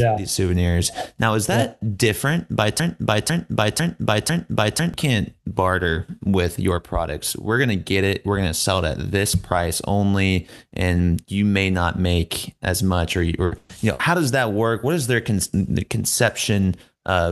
yeah. these souvenirs. Now, is that yeah. different by can't barter with your products. We're going to get it. We're going to sell it at this price only. And you may not make as much or, or you know, how does that work? What is their con- the conception of